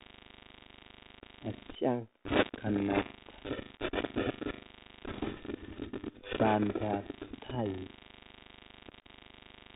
asiakanaptaa pandaptai